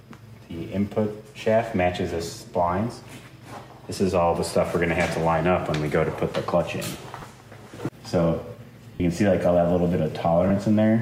The input shaft matches the splines. This is all the stuff we're gonna have to line up when we go to put the clutch in. So you can see like all that little bit of tolerance in there.